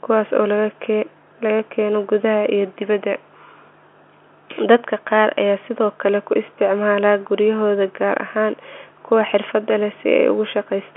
kuwaas oo laga keeno gudaha iyo dibadda. Dadka qaar ayaa sidoo kale ku isticmaala guryahooda gaar ahaan kuwa xirfadda leh si ay uga shaqeystaan.